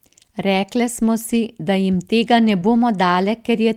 Rekle smo si, da jim tega ne bomo dale, ker je